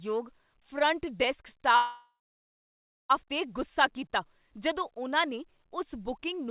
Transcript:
ਯੋਗ front desk staff 'ਤੇ ਗੁੱਸਾ ਕੀਤਾ ਜਦੋਂ ਉਨ੍ਹਾਂ ਨੇ ਉਸ ਬੁਕਿੰਗ